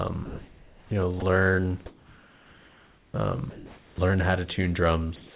Um, you know, learn um, learn how to tune drums.